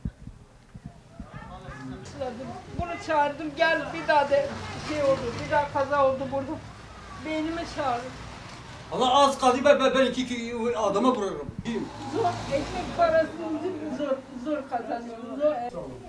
Bunu çağırdım, gel bir daha de şey oldu, bir daha kaza oldu burada. Beynime çağırdım. Allah az kaldı ben, ben iki, iki adama vurarım. ekmek parası